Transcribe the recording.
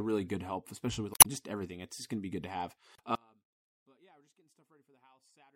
really good help, especially with and just everything. It's just going to be good to have. Um, Saturday,